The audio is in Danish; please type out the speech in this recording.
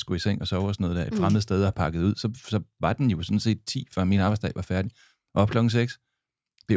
skulle i seng og sove og sådan noget der, et mm. fremmed sted og pakket ud, så, så var den jo sådan set 10, før min arbejdsdag var færdig. Og op klokken 6, det er